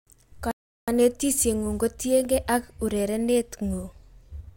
konetisiengung kotiengei ak urerenetngung